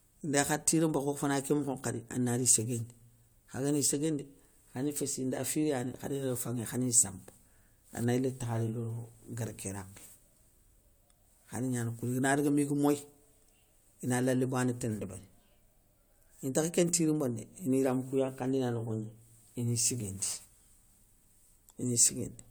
Inda kha tirimba kho fana ké mokho nkhadi, anari séguéndi, kha gani séguéndi, khani féssi inda firéani, khari na daga fanŋé khani sampa, ana yilé takhadé lo gara ké rakhé. Khana gnana koundou, iganadaga miga moyi, ina lalé bané tana débéri, intakha kén ntirimbana dé, ini yiramou kou yankhandina nokhogna ini siguindi, ini siguindi.